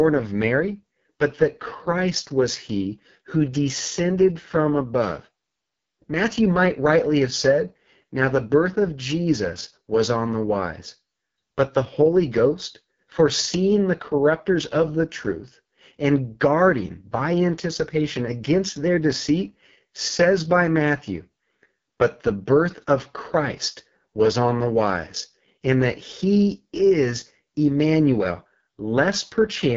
of Mary, but that Christ was he who descended from above. Matthew might rightly have said, Now the birth of Jesus was on the wise, but the Holy Ghost, foreseeing the corrupters of the truth, and guarding by anticipation against their deceit, says by Matthew, But the birth of Christ was on the wise, and that he is Emmanuel, lest perchance